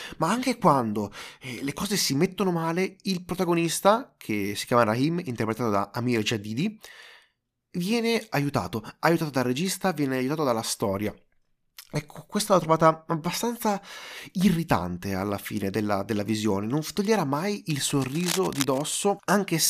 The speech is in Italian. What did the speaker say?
ma anche quando eh, le cose si mettono male, il protagonista, che si chiama Rahim, interpretato da Amir Jadidi, viene aiutato, aiutato dal regista, viene aiutato dalla storia. Ecco, questa l'ho trovata abbastanza irritante alla fine della, della visione, non toglierà mai il sorriso di dosso, anche